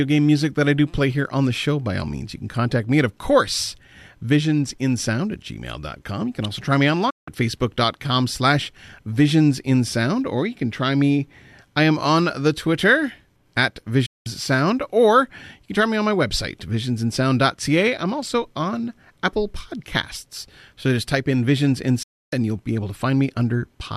game music that I do play here on the show, by all means, you can contact me at, of course, visionsinsound at gmail.com. You can also try me online at facebook.com slash visionsinsound, or you can try me, I am on the Twitter at visionssound, or you can try me on my website, visionsandsound.ca. I'm also on Apple Podcasts. So just type in Visions in and you'll be able to find me under